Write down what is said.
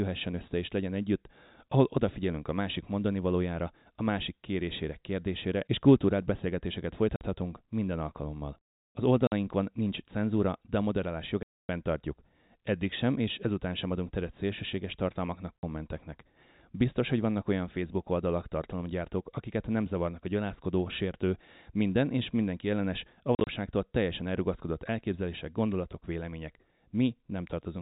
jöhessen össze és legyen együtt, ahol odafigyelünk a másik mondani valójára, a másik kérésére, kérdésére, és kultúrát beszélgetéseket folytathatunk minden alkalommal. Az oldalainkon nincs cenzúra, de a moderálás jogát fenntartjuk. Eddig sem, és ezután sem adunk teret szélsőséges tartalmaknak, kommenteknek. Biztos, hogy vannak olyan Facebook oldalak, tartalomgyártók, akiket nem zavarnak a gyalázkodó, sértő, minden és mindenki ellenes, a valóságtól teljesen elrugaszkodott elképzelések, gondolatok, vélemények. Mi nem tartozunk